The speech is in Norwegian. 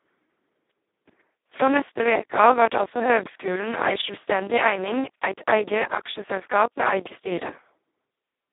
Frå neste veke av vert altså høgskulen ei sjølvstendig eining, eit eige aksjeselskap med eige styre.